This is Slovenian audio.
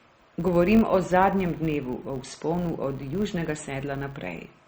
Govorim o zadnjem dnevu, o vzponu od Južnega sedla naprej.